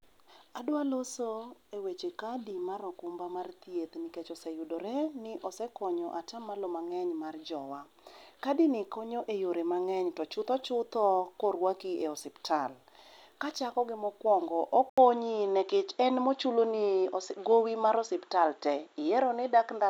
Adwa loso eweche kadi mar okumba mar thiethni nikech oseyudore ni osekonyo ataa malo mang'eny mar jowa. Kadini konyo eyore mang'eny to chutho chutho korwaki e osiptal. Kachako gi mokuongo okonyi nikech en mochuloni gowi mar osiptal te, ieroni idak ndalo